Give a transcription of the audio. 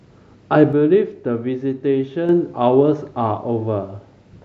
I believe that visitation hours are over